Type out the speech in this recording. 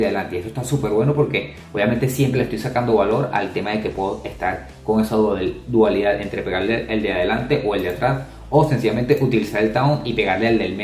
de adelante. Y eso está súper bueno porque obviamente siempre le estoy sacando valor al tema de que puedo estar con esa dualidad entre pegarle el de adelante o el de atrás. O sencillamente utilizar el taunt y pegarle al del